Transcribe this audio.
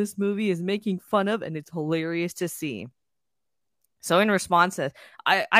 this movie is making fun of, and it's hilarious to see. So in response, I, I